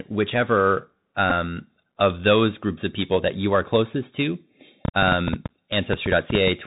whichever um, of those groups of people that you are closest to, um, Ancestry.ca,